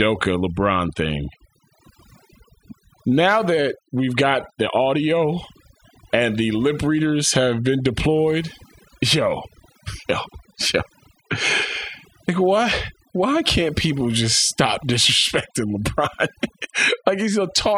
Udoka LeBron thing. Now that we've got the audio and the lip readers have been deployed, yo, yo, yo. Like what? why can't people just stop disrespecting LeBron? like he's a target.